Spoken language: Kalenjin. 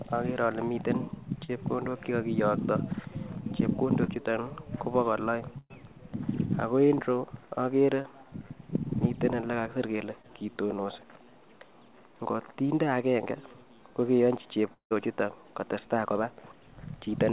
okere ole miten chepkondok chekokoyokto, chepkondok chuton nii ko bokol oeng ako en ireyuu oker miten ole kakisir kel kitonosi kotinde agenge ko keyonchi chepkondok chuton kotestai koba chito